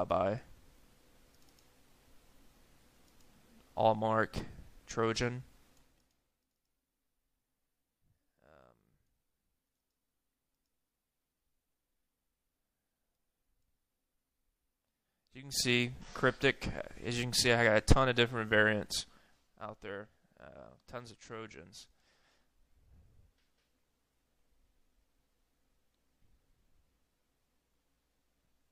bye-bye. Allmark Trojan. Um, As you can see, Cryptic, as you can see, I got a ton of different variants out there, uh, tons of Trojans.